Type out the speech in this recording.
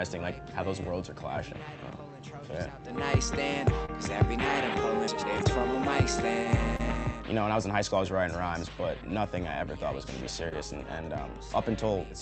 interesting like how those worlds are clashing. You so, yeah know, when I was in high school, I was writing rhymes, but nothing I ever thought was going to be serious. And, and um, up until